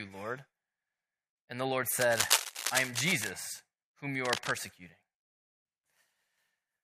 Lord? And the Lord said, I am Jesus, whom you are persecuting.